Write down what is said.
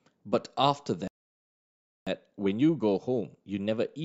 but after that when you go home you never